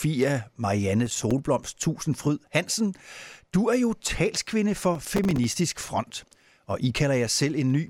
Sofia, Marianne Solblomst, Tusindfryd Hansen. Du er jo talskvinde for Feministisk Front, og I kalder jer selv en ny